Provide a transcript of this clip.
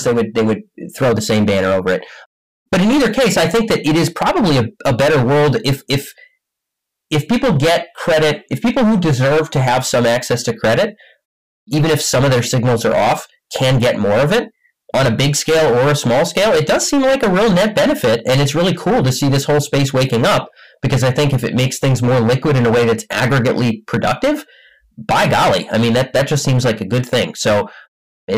they would, they would throw the same banner over it. But in either case, I think that it is probably a, a better world if if if people get credit, if people who deserve to have some access to credit, even if some of their signals are off, can get more of it on a big scale or a small scale, it does seem like a real net benefit. And it's really cool to see this whole space waking up because I think if it makes things more liquid in a way that's aggregately productive, by golly, I mean that that just seems like a good thing. So